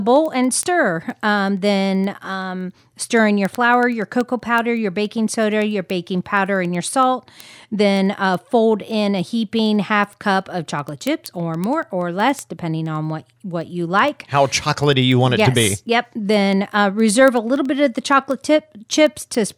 bowl and stir. Um, then um, stir in your flour, your cocoa powder, your baking soda, your baking powder, and your salt. Then uh, fold in a heaping half cup of chocolate chips, or more or less, depending on what what you like. How chocolatey you want it yes. to be. Yep. Then then uh, reserve a little bit of the chocolate tip chips to